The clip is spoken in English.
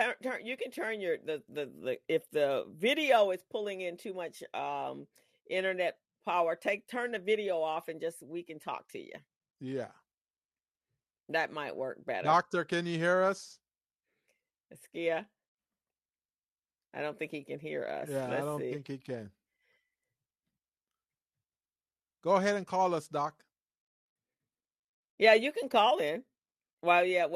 turn turn you can turn your the, the the if the video is pulling in too much um internet power take turn the video off and just we can talk to you yeah that might work better doctor can you hear us skia i don't think he can hear us yeah Let's i don't see. think he can go ahead and call us doc yeah you can call in well, yeah,